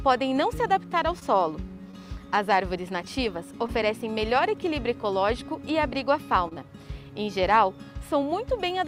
podem não se adaptar ao solo as árvores nativas oferecem melhor equilíbrio ecológico e abrigo à fauna. Em geral, são muito bem